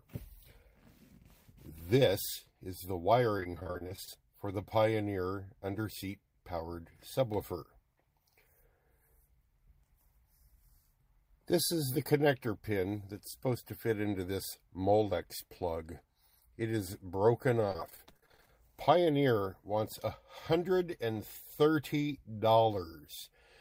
This is the wiring harness for the Pioneer underseat powered subwoofer. This is the connector pin that's supposed to fit into this Molex plug. It is broken off. Pioneer wants $130